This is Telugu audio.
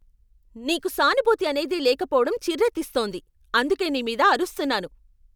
నీకు సానుభూతి అనేదే లేకపోవడం చిర్రెత్తిస్తోంది, అందుకే నీమీద అరుస్తున్నాను.